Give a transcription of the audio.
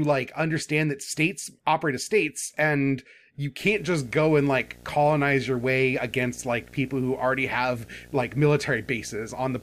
like understand that states operate as states and you can't just go and like colonize your way against like people who already have like military bases on the